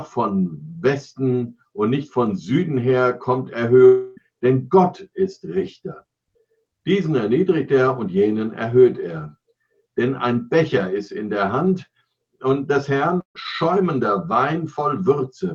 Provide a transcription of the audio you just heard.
von Westen und nicht von Süden her kommt Erhöhung, denn Gott ist Richter. Diesen erniedrigt er und jenen erhöht er. Denn ein Becher ist in der Hand und des Herrn schäumender Wein voll Würze,